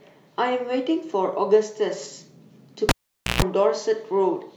I Am waiting For Augustus to from Dorset Road